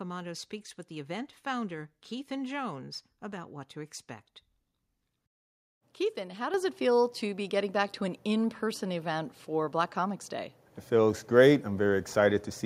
Accomando speaks with the event founder, Keithan Jones, about what to expect. Keith, how does it feel to be getting back to an in person event for Black Comics Day? It feels great. I'm very excited to see